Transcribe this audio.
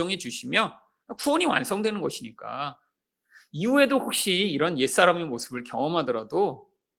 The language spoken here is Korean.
주시며 구원이 완성되는 것이니까 이후에도 혹시 이런 옛사람의 모습을 경험하더라도